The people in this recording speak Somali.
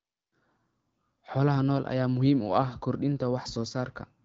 Xoolaha nool ayaa muhiim u ah kordhinta wax soo saarka.